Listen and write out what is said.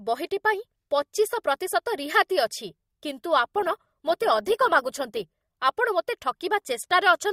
ବହିଟି ପାଇଁ ପଚିଶ ପ୍ରତିଶତ ରିହାତି ଅଛି, କିନ୍ତୁ ଆପଣ ମୋତେ ଅଧିକ ମାଗୁଛନ୍ତି। ଆପଣ ମୋତେ ଠକିବା ଚେଷ୍ଟାରେ ଅଛନ୍ତି